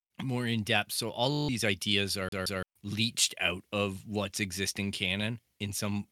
more in depth. So all these ideas are leached out of what's existing canon in some